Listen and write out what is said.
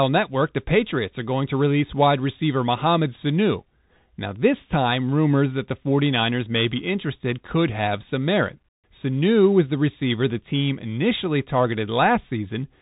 network, the Patriots are going to release wide receiver Mohamed Sanu. Now, this time, rumors that the 49ers may be interested could have some merit. Sanu was the receiver the team initially targeted last season